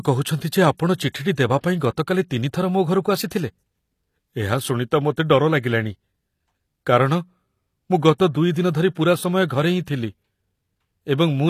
କହୁଛନ୍ତି ଯେ ଆପଣ ଚିଠିଟି ଦେବାପାଇଁ ଗତକାଲି ତିନି ଥର ମୋ ଘରକୁ ଆସିଥିଲେ - ଏହା ଶୁଣି ତ ମୋତେ ଡର ଲାଗିଲାଣି, କାରଣ ମୁଁ ଗତ ୨ ଦିନ ଧରି ପୂରାସମୟ ଘରେ ହିଁ ଥିଲି, ଏବଂ ମୁଁ